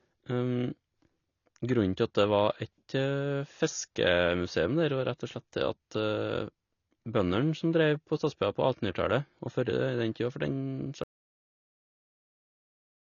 Grunnen til at det var et fiskemuseum der var rett og slett det at bøndene som dreiv på Stadsbygda på attenhundretallet, og før den tid, for den saks